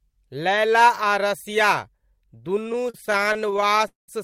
लैला आ रसिया, दुनू शानवाससँ